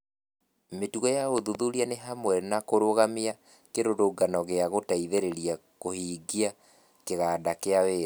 Mĩtugo ya ũthuthuria nĩ hamwe na kũrũgamia kĩrũrũngano gĩa gũteithĩrĩria kũhingia kĩganda kĩa wĩra